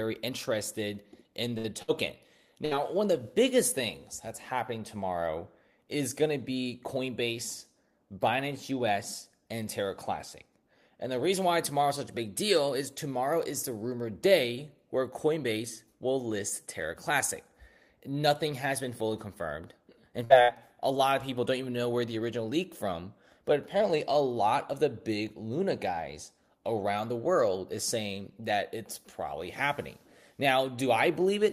very interested in the token. Now, one of the biggest things that's happening tomorrow is going to be Coinbase, Binance US, and Terra Classic. And the reason why tomorrow is such a big deal is tomorrow is the rumored day where Coinbase will list Terra Classic. Nothing has been fully confirmed in fact, a lot of people don't even know where the original leak from, but apparently a lot of the big Luna guys around the world is saying that it's probably happening. Now, do I believe it